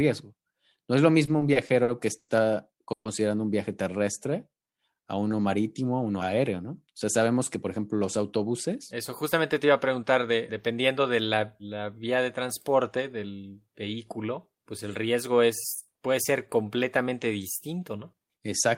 riesgo. No es lo mismo un viajero que está considerando un viaje terrestre a uno marítimo, a uno aéreo, ¿no? O sea, sabemos que, por ejemplo, los autobuses. Eso justamente te iba a preguntar, de, dependiendo de la, la vía de transporte del vehículo, pues el riesgo es puede ser completamente distinto, ¿no?